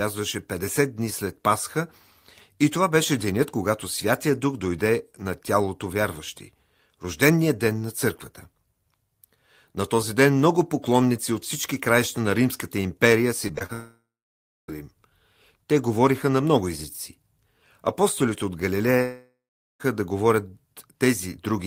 отбелязваше 50 дни след Пасха и това беше денят, когато Святия Дух дойде на тялото вярващи – рождения ден на църквата. На този ден много поклонници от всички краища на Римската империя се бяха Ерусалим. Те говориха на много езици. Апостолите от Галилея да говорят тези други